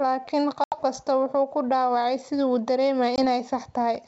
laakiin qof kastaa wuxuu ku dhawaaqay sida uu dareemayo inay sax tahay.